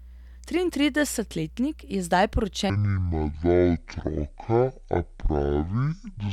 Triintridesetletnik je zdaj poročen in ima dva otroka, a pravi,